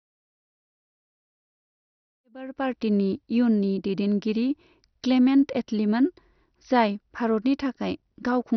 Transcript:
सोद्रोमाफोरनि गेजेराव सासेया लेबर पार्टीनि इयुन्नि दैदेनगिरि क्लेमेन्ट एटलीमोन, जाय भारतनि थाखाय गाव